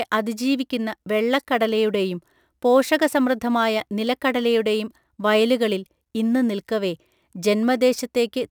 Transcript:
അതിജീവിക്കുന്ന വെള്ളക്കടലയുടെയും, പോഷകസമൃദ്ധമായ നിലക്കടലയുടെയും വയലുകളിൽ ഇന്ന് നിൽക്കവേ, ജന്മദേശത്തേക്ക്